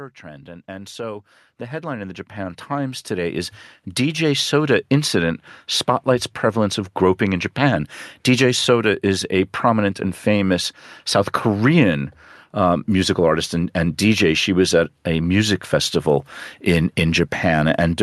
trend. And, and so the headline in the Japan Times today is DJ Soda Incident Spotlights Prevalence of Groping in Japan. DJ Soda is a prominent and famous South Korean. Um, musical artist and, and, DJ. She was at a music festival in, in Japan, and